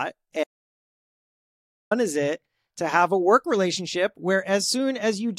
fun is it to have a work relationship where as soon as you